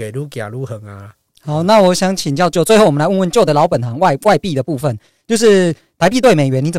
给撸甲撸横啊？好，那我想请教就最后我们来问问旧的老本行外外币的部分，就是台币对美元你怎